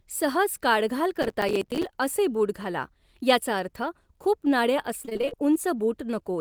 सहज काढघाल करता येतील असे बूट घाला, याचा अर्थ खूप नाड्या असलेले उंच बूट नकोत.